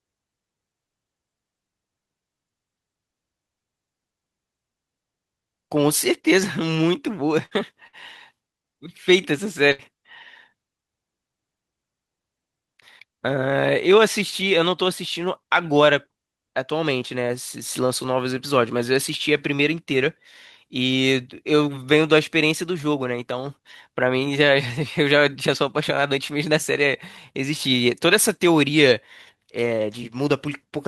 Com certeza, muito boa. Feita essa série. Ah, eu assisti, eu não tô assistindo agora, atualmente, né? Se, se lançam novos episódios, mas eu assisti a primeira inteira. E eu venho da experiência do jogo, né? Então, pra mim, já, eu já, já sou apaixonado antes mesmo da série existir. E toda essa teoria é, de mundo apo-